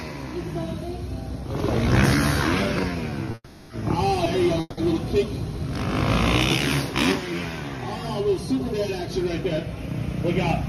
Oh, there you go, a little kick. Oh, a little Superman action right there. We got.